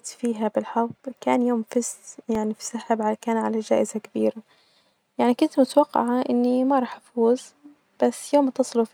فيها بالحظ، كان يوم فس- يعني فسحب كان علي جائزة كبيرة يعني كنت متوقعة إني ما راح أفوز بس يوم إتصلوا